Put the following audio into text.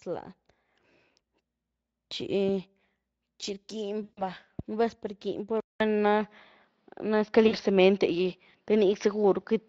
lany, txi – txi rquiny va, nu’ vez rquiny páru ra ni na na escaler cement’e gy te ni segur-ru quity